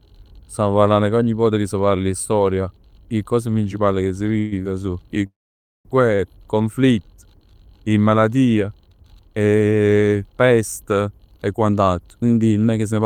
stamm parlann che ogni vota che s' parl 'e storia 'e cose principali che si diceno song 'e guerr, conflitti, 'e malatie, pest, e quant'altro. Quindi non è che si